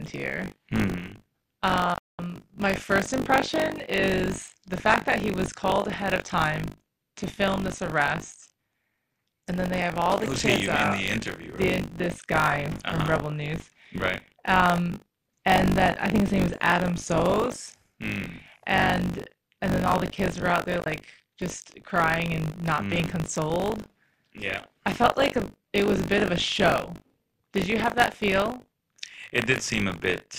here. Mm-hmm. Um, my first impression is the fact that he was called ahead of time to film this arrest, and then they have all the Who's kids. Who's you out, mean the interviewer? The, this guy from uh-huh. Rebel News, right? Um, and that I think his name is Adam Soos, mm. and and then all the kids were out there like just crying and not mm. being consoled. Yeah. I felt like a, it was a bit of a show. Did you have that feel? It did seem a bit